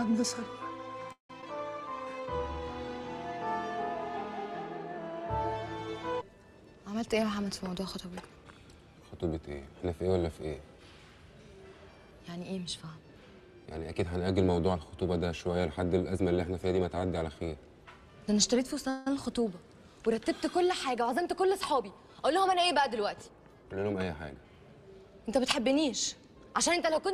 عني يا سلمى عملت ايه يا محمد في موضوع خطوبتك؟ خطوبة ايه؟ احنا في ايه ولا في ايه؟ يعني ايه مش فاهم؟ يعني اكيد هنأجل موضوع الخطوبة ده شوية لحد الأزمة اللي احنا فيها دي ما تعدي على خير ده انا اشتريت فستان الخطوبة ورتبت كل حاجة وعزمت كل اصحابي اقول لهم انا ايه بقى دلوقتي؟ قول لهم اي حاجة انت ما بتحبنيش عشان انت لو كنت